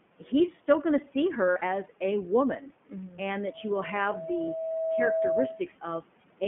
he's still going to see her as a woman mm-hmm. and that she will have the characteristics of